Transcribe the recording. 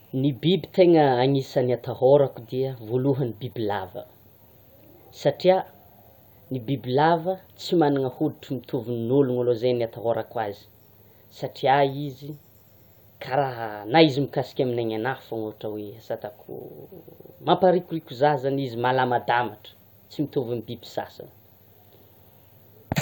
Ny biby tegna anisan'ny atahôrako dia, voalohany ny bibilava satria, ny bibilava tsy manana hoditra mitovy ny an'olona aloha zay ny atahorako azy, satria izy karaha na izy mikasika amin'ny ainanahy foana ohatra hoe: asa ataoko; mampaharikoriko za zany izy malamadamatra, tsy mitôvy amin'ny biby sasany.